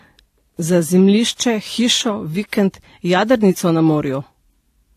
Za zemljišče, hišo, vikend, jadrnico na morju?